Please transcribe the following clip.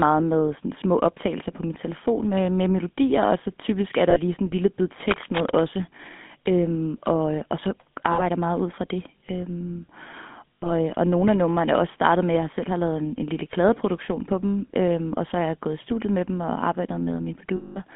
meget med sådan små optagelser på min telefon med, med melodier, og så typisk er der lige sådan en lille bid tekst med også, øhm, og, og så arbejder meget ud fra det. Øhm, og, og nogle af numrene er også startet med, at jeg selv har lavet en, en lille kladeproduktion på dem, øhm, og så er jeg gået i studiet med dem og arbejdet med min producer